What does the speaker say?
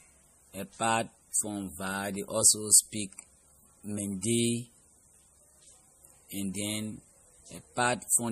apart from vai they also speak mande and then apart from